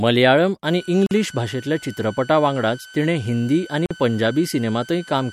मलयाळम आनी इंग्लीश भाशेंतल्या चित्रपटां वांगडाच तिणे हिंदी आनी पंजाबी सिनेमांतय काम